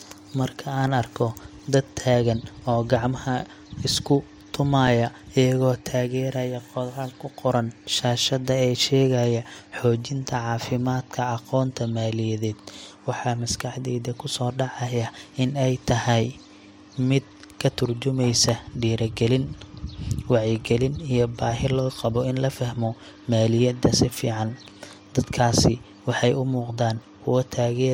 Marka aan arko dad taagan oo gacmaha isku tumaaya iyagoo taageeraya qoraal ku qoran shaashadda ee sheegaya ‘Xoojinta Aqoonta Caafimaadka Maaliyadeed’, waxa maskaxdayda ku soo dhacaya in ay tahay mid ka tarjumeysa dhiirrigelin, wacyigelin iyo baahi loo qabo in la fahmo maaliyadda si fiican. Dadkaasi waxay u muuqdaan kuwo taageeraya